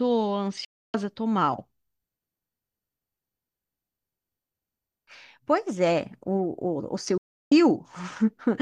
tô ansiosa, tô mal. Pois é, o, o, o seu tio,